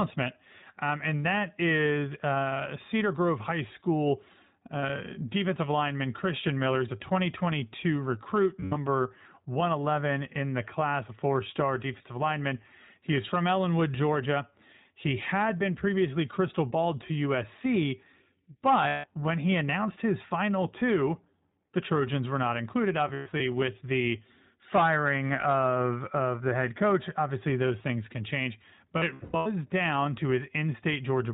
announcement, um, and that is uh, Cedar Grove High School uh, defensive lineman Christian Miller is a 2022 recruit, number 111 in the class, a four star defensive lineman. He is from Ellenwood, Georgia. He had been previously crystal balled to USC but when he announced his final two, the Trojans were not included, obviously, with the firing of of the head coach. Obviously, those things can change, but it was down to his in-state Georgia